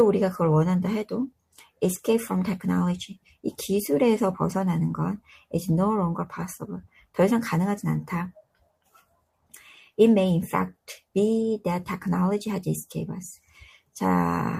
우리가 그걸 원한다 해도 escape from technology. 이 기술에서 벗어나는 건 is no longer possible. 더 이상 가능하진 않다. It may in fact be that technology has escaped us. 자,